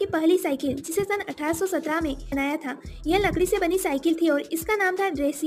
की पहली साइकिल जिसे सन 1817 में बनाया था यह लकड़ी से बनी साइकिल थी और इसका नाम था ड्रेसियन